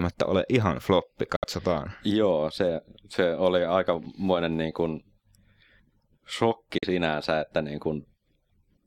ole ihan floppi, katsotaan. Joo, se, se oli aikamoinen niin kuin shokki sinänsä, että niin, kuin